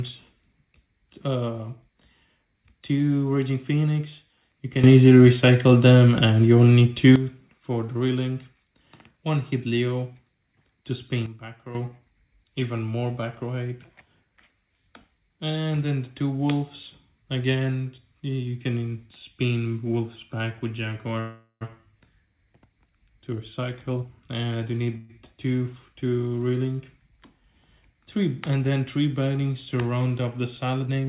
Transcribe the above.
Uh, two Raging Phoenix, you can easily recycle them and you only need two for the drilling. One Heatleo to spin back row, even more back row height. And then the two wolves, again, you can spin wolves back with Jaguar to recycle and you need two two reeling three and then three bindings to round up the salad names